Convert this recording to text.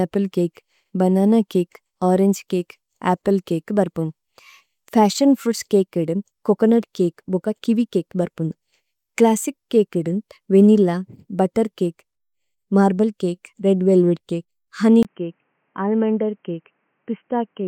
Pineapple cake, banana cake, orange cake, apple cake ബര്പുന്ദു। മൂന്ന്। Fashion fruits കേകിദു choconut cake, ബോച്ച കിവി ചകേ ബര്പുന്ദു। ഛ്ലസ്സിച് ചകേഇദു vanilla, butter cake, marble cake, red velvet cake, honey cake, almond cake, pista cake,